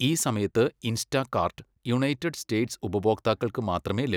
ഈ സമയത്ത് Instacart United States ഉപഭോക്താക്കൾക്ക് മാത്രമേ